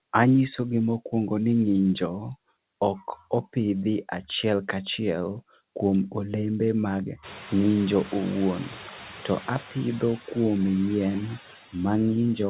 Anyiso gi mokwongo ni ng'injo ok opidhi achiel kachiel kuom olembe mag ng'injo owuon to apidho kuom yien ma ng'injo